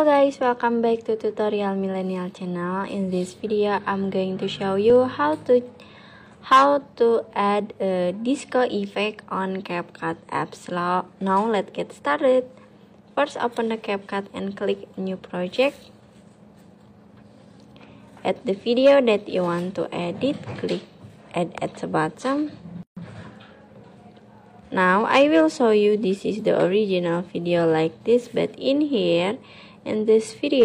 guys, welcome back to tutorial millennial channel. In this video, I'm going to show you how to how to add a disco effect on CapCut apps. Now let's get started. First, open the CapCut and click new project. Add the video that you want to edit. Click add at the bottom. Now I will show you this is the original video like this but in here in this video